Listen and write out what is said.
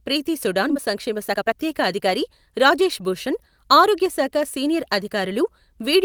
ప్రీతీ Sudan, కుటుంబ సంక్షేమ శాఖ ప్రత్యేక అధికారి రాజేశ్ భూషణ్, ఆరోగ్య శాఖ సీనియర్ అధికారులు వీడియో